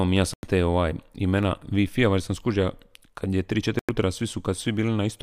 ja sam te ovaj, imena Wi-Fi-a, sam skužio, kad je 3-4 jutra, svi su, kad svi bili na isto